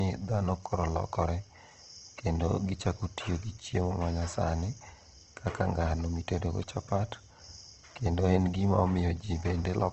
dhano koro olokore kendo gichako tiyo gi chiemo manyasani, kaka ngano mitedogo chapat kendo en gimamiyo ji bende loko